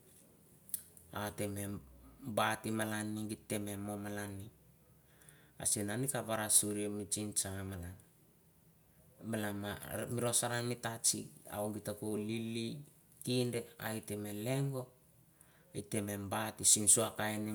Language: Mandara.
ateh meh bah malan, mi giteh meh monh ah sinah akaph rah suhri ani tsing, tsang malan, rosorr hiyan mi tak chik auh git toko lili kinh hete meh leng goh hiteh meh bat sim suah kain